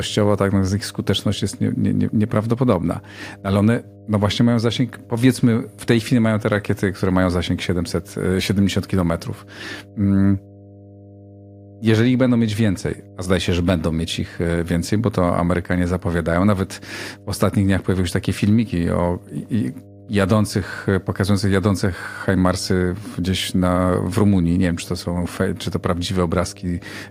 tak, no, ich skuteczność jest nie, nie, nie, nieprawdopodobna. Ale one, no właśnie mają zasięg, powiedzmy, w tej chwili mają te rakiety, które mają zasięg 700, 70 e, kilometrów. Mm. Jeżeli ich będą mieć więcej, a zdaje się, że będą mieć ich e, więcej, bo to Amerykanie zapowiadają, nawet w ostatnich dniach pojawiły się takie filmiki, o, jadących, pokazujących jadących Hajmarsy gdzieś na, w Rumunii. Nie wiem, czy to są czy to prawdziwe obrazki,